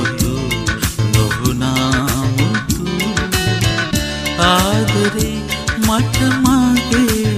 මුතු නොහුනා මුතු ආදරේ මට මාගේ